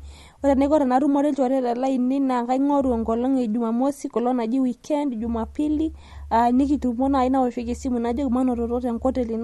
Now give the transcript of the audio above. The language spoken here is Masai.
ore enaiko tenatumore ilchoreta laainei, naa kaing'oru enkolong' ejumamosi, enkolong' naji weekend jumapili. nikitumo naaji naosesimu najoki manototo te nkoteli